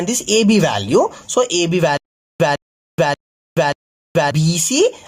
this AB value. So AB value, BC